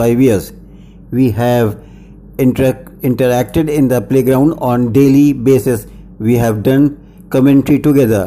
years. We have inter- interacted in the playground on daily basis. We have done commentary together.